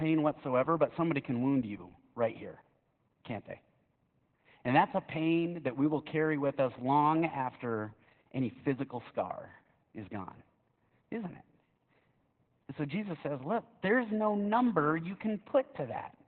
pain whatsoever, but somebody can wound you right here, can't they? And that's a pain that we will carry with us long after any physical scar is gone, isn't it? And so Jesus says, Look, there's no number you can put to that.